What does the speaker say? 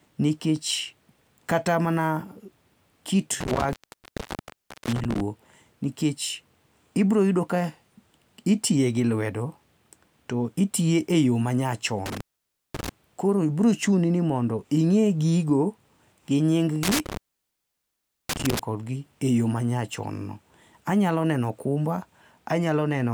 nikech kata mana kitwa luo, nitie ibiro yudo ka itiye gi lwedo toitiye eyo ma nyachon koro biro chuni ni mondo ing'e gigo gi nying tiyokodgi eyo manyachon. Anyalo neno okumbe, anyalo neno